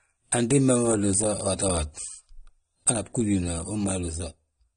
Antiimbaa mmada luusa waatoo waati, hana bgúudi biindi ma umada luusa, uu mmada